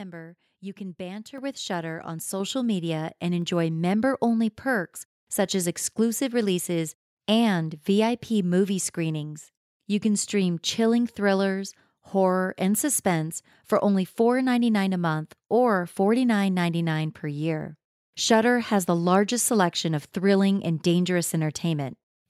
member, you can banter with Shudder on social media and enjoy member-only perks such as exclusive releases and VIP movie screenings. You can stream chilling thrillers, horror, and suspense for only $4.99 a month or $49.99 per year. Shudder has the largest selection of thrilling and dangerous entertainment.